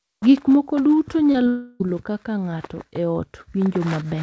Gik moko duto nyalo mulo kaka ng’ato e ot winjo maber